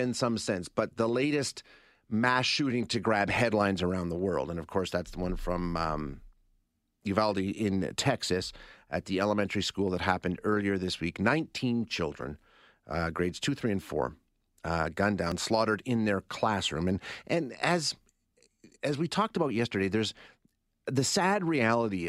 been some since, but the latest mass shooting to grab headlines around the world, and of course, that's the one from um, Uvalde in Texas at the elementary school that happened earlier this week. 19 children, uh, grades two, three, and four, uh, gunned down, slaughtered in their classroom, and and as as we talked about yesterday, there's the sad reality